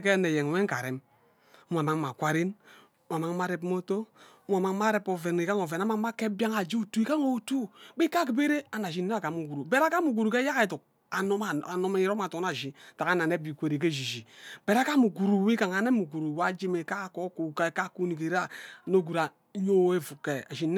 ghe anno enyeng nwo nja rem ngwa mang mme akaka ren ngwa mmang mme areb motor ngwa mang mme arem oven igaha oven akeb ngwang ayo aje ke otu igaha otu akibere anno ashin nne agam ughuru but agam ughuru ghe eyark eduk anno anneb wo ikweri ghe eshishi but orgam ushure nwo igaha nne mme ughuru nwo aje. Mme ghe ka ke unighere anyo anno gwud nyowo ifuk ghe ashine